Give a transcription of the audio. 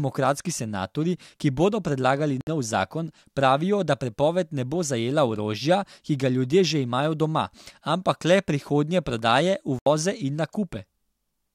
demokratski senatorji, ki bodo predlagali nov zakon, pravijo, da prepoved ne bo zajela orožja, ki ga ljudje že imajo doma, ampak le prihodnje prodaje, uvoze in nakupe.